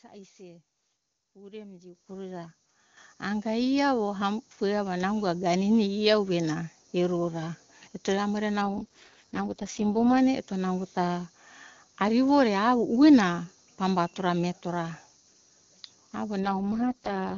ise pure ami jigo re uja anga ie avo hambu fue avo nahu ganini ue na hio ro ra eto namo re nau nango ta simbo mane nango ta arivo re avo ue na pambato ra mire to ra avo nau maha ta